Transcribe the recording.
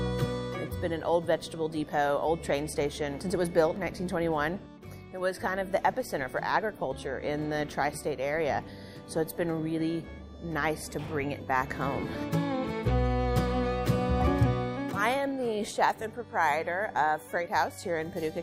an old vegetable depot, old train station, since it was built in 1921. It was kind of the epicenter for agriculture in the tri-state area. So it's been really nice to bring it back home. chef and proprietor of Freight House here in Paducah,